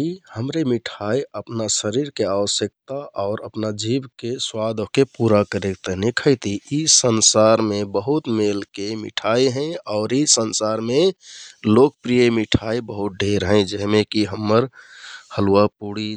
हमरे अपना शरिरके आवश्यकता आु अपना जिभके स्वाद ओहके पुरा करेक तेहनि खैति । यि संसारमे बहुत मेलके मिठाइ हैं आउर यि संसारमे लोकप्रिय मिठाइ बहुत ढेर हैं । जेहमे कि हम्मर हलुवा पुडि,